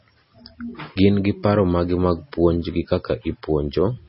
gin gi paro mage mag puonj gi kaka ipuonjo?